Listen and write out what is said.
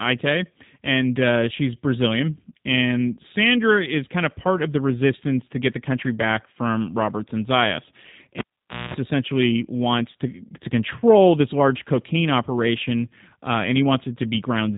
Itié, and uh, she's Brazilian. And Sandra is kind of part of the resistance to get the country back from Roberts and Zayas. essentially wants to, to control this large cocaine operation, uh, and he wants it to be ground